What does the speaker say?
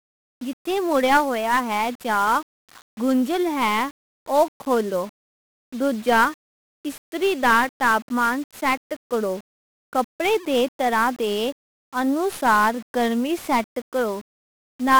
جتھے مُڑھا ہویا ہے یا گنجھل ہے اوہ کھولو۔ دوجا، استری دا تاپمان سیٹ کرو۔ کپڑے دے طرح دے انُسار گرمی سیٹ کرو۔